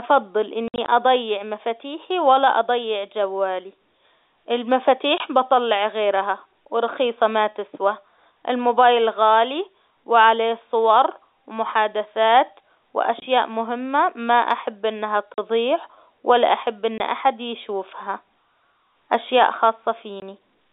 أفضل إني أضيع مفاتيحي ولا أضيع جوالي، المفاتيح بطلع غيرها، ورخيصة ما تسوى، الموبايل غالي ،وعليه صور ومحادثات وأشياء مهمة ما أحب إنها تظيع، ولا أحب إن أحد يشوفها، أشياء خاصة فيني.